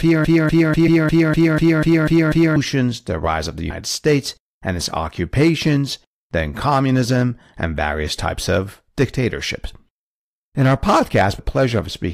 interference, revolutions, the rise of the United States and its occupations, then communism, and various types of dictatorships. In our podcast, pleasure of speaking